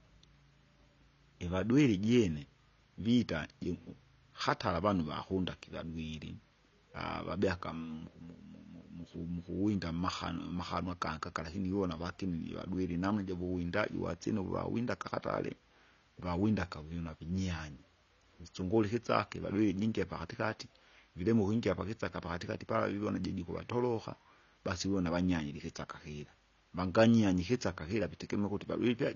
ivadwiri jine, vita junhu- hatara avanu vakunda kiladwiri vabea kamu muku- muku- muku- muku- mukuwinda mmakanu amakanu akangi akangaka lakini wiwona vakinili vadwili namna javuwindaji watsine uwawinda kakatare. Vawinda akawina vinyanya, utsungule ikisake vagewie jingie jingie pakatikati, vilemo uwingia pakisaka pakatikati pala wiwona jiji kuvatoroka, basi wiwona vanyaile ikisaka kira, vanganyanyi ikisaka kira vitegemea ukuti vavili